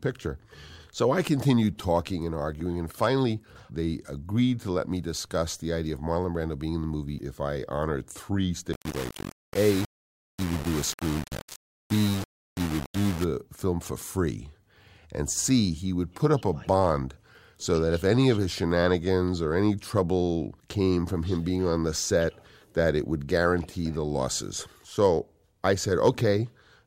picture. So I continued talking and arguing, and finally they agreed to let me discuss the idea of Marlon Brando being in the movie if I honored three stipulations. A, he would do a screen test. B, he would do the film for free. And C, he would put up a bond so that if any of his shenanigans or any trouble came from him being on the set, that it would guarantee the losses. So I said, okay.